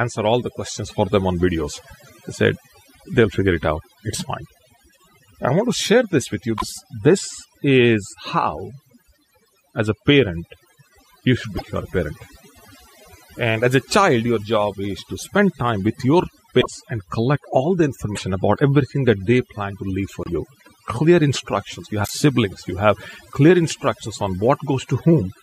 answer all the questions for them on videos. So I said, they'll figure it out. It's fine. I want to share this with you because this is how, as a parent, you should be if you're a parent. And as a child, your job is to spend time with your parents and collect all the information about everything that they plan to leave for you. Clear instructions. You have siblings. You have clear instructions on what goes to whom,